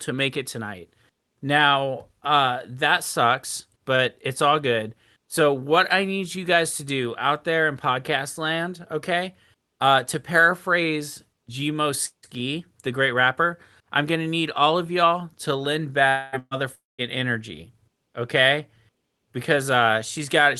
to make it tonight. Now, uh that sucks, but it's all good. So what I need you guys to do out there in podcast land, okay? Uh to paraphrase Gmo Ski, the great rapper, I'm going to need all of y'all to lend Beth your motherfucking energy. Okay? because uh, she's got